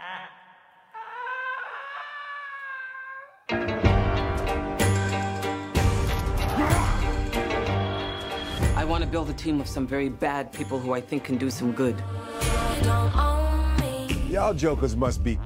want to build a team of some very bad people who I think can do some good. Y'all jokers must be